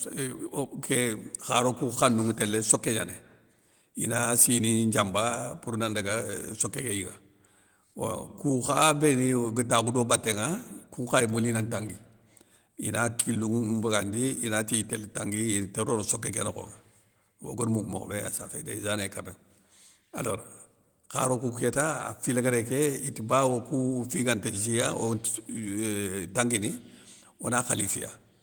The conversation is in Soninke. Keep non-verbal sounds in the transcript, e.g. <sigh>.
<hesitation> ké kharo kou khalounŋa télé soké gnanéy, ina sini ndiamba pour nan daga soké ké yiga. Bon kou kha béni ga takhou do baténŋa, koun nkhay mouli ina ntangui, ina kilou mbagandi ina tiy télé tangui inta rono soké ké nokhonŋa, ogar mogou mokhobé sa fé des années kan même alors, kharou kou kéta, a filéguéré ké bawo o kou fi ganta djiya onte sou eeuuh tanguini, ona khali fiya,